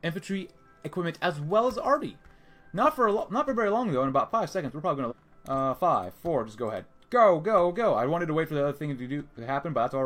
infantry equipment as well as arty. Not for a not for very long though. In about five seconds, we're probably going to launch an attack as well. Uh, five, four, just go ahead. Go, go, go. I wanted to wait for the other thing to, do, to happen, but that's